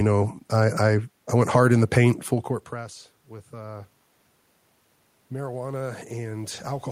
know, I, I I went hard in the paint, full court press with uh, marijuana and alcohol,